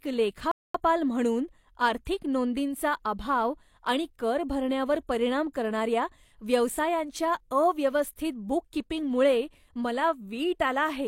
लेखापाल म्हणून, आर्थिक नोंदींचा अभाव आणि कर भरण्यावर परिणाम करणाऱ्या व्यवसायांच्या अव्यवस्थित बूककीपिंगमुळे मला वीट आला आहे.